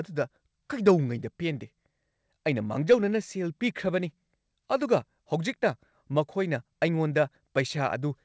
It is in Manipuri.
ꯑꯗꯨꯗ ꯀꯩꯗꯧꯉꯩꯗ ꯄꯦꯟꯗꯦ꯫ ꯑꯩꯅ ꯃꯥꯡꯖꯧꯅꯅ ꯁꯦꯜ ꯄꯤꯈ꯭ꯔꯕꯅꯤ, ꯑꯗꯨꯒ ꯍꯧꯖꯤꯛꯅ ꯃꯈꯣꯏꯅ ꯑꯩꯉꯣꯟꯗ ꯄꯩꯁꯥ ꯑꯗꯨ